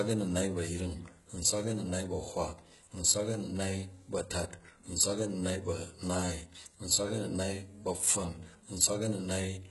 a̱ninai bu ayring, nswak a̱minai bu a̱hwa, nswak a̱minai bu atat, nswak a̱minai a̱naai, nswak a̱minai bu a̱pfwon, nswak a̱minai